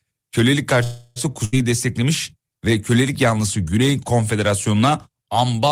Kölelik karşıtı Kuzey'i desteklemiş ve kölelik yanlısı Güney Konfederasyonu'na ambargo